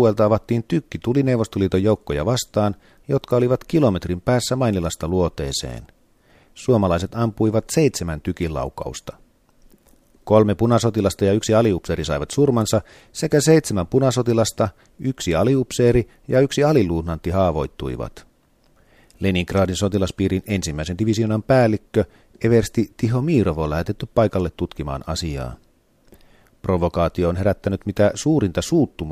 alueelta avattiin tykki tuli Neuvostoliiton joukkoja vastaan, jotka olivat kilometrin päässä Mainilasta luoteeseen. Suomalaiset ampuivat seitsemän tykilaukausta. Kolme punasotilasta ja yksi aliupseeri saivat surmansa sekä seitsemän punasotilasta, yksi aliupseeri ja yksi aliluunantti haavoittuivat. Leningradin sotilaspiirin ensimmäisen divisionan päällikkö Eversti Tihomirov on lähetetty paikalle tutkimaan asiaa. Provokaatio on herättänyt mitä suurinta suuttumusta